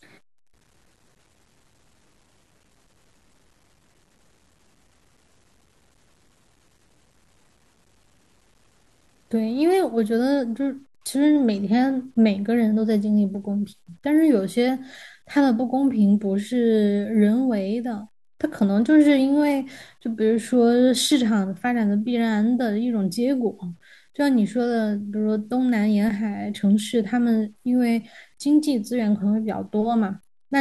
对，因为我觉得就是，其实每天每个人都在经历不公平，但是有些它的不公平不是人为的，它可能就是因为，就比如说市场发展的必然的一种结果，就像你说的，比如说东南沿海城市，他们因为经济资源可能会比较多嘛，那